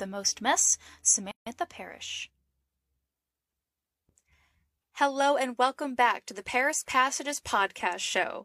the most mess, Samantha Parrish. Hello, and welcome back to the Paris Passages podcast show.